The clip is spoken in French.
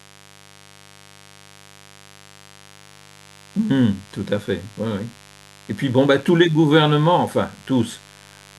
hum, tout à fait. Oui, Et puis bon, bah, tous les gouvernements, enfin tous,